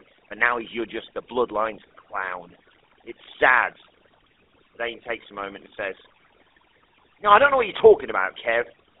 But now you're just the bloodline's clown. It's sad. And Zayn takes a moment and says, no, I don't know what you're talking about, Kev.